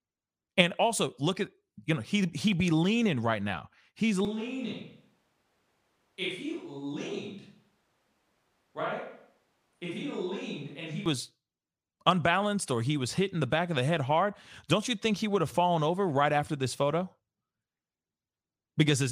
And also, look at you know, he he be leaning right now. He's leaning. If he leaned, right? If he leaned and he was unbalanced or he was hitting the back of the head hard, don't you think he would have fallen over right after this photo? Because his